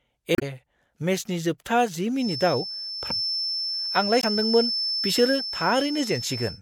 मेचनि जोबथा जि मिनिटआव आंलाय सान्दोंमोन बिसोरो थारैनो जेनसिगोन!